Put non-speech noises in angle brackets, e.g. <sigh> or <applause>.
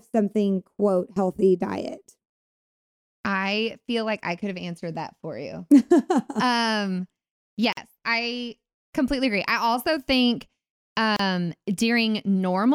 something, quote, healthy diet? I feel like I could have answered that for you. <laughs> um, yes, I completely agree. I also think um during normal